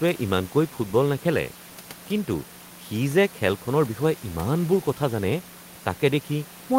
ইমানকৈ ফুটবল নেখেলে কিন্তু সি যে খেলখনৰ বিষয়ে ইমানবোৰ কথা জানে তাকে দেখি